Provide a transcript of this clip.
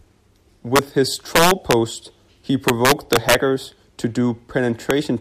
With his troll post he provoked the hackers to do penetration